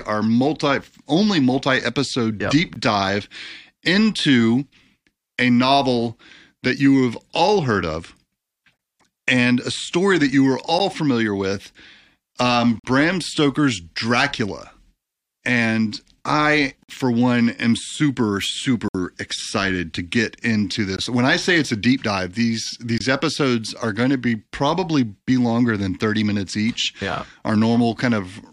our multi only multi episode yep. deep dive into a novel that you have all heard of and a story that you were all familiar with um, Bram Stoker's Dracula. And I, for one, am super, super excited to get into this. When I say it's a deep dive, these these episodes are going to be probably be longer than thirty minutes each. Yeah, our normal kind of